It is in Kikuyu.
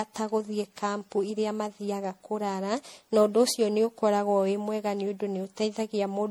ta gũthĩi camp iria mathiaga kũrara, na ũndũ ũcio nĩũkoragwo wĩ mwega tondũ nĩũteithagia mũndũ